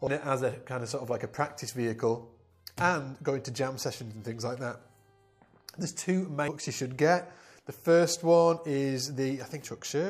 or it as a kind of sort of like a practice vehicle and going to jam sessions and things like that. There's two main books you should get. The first one is the, I think Chuck Sher,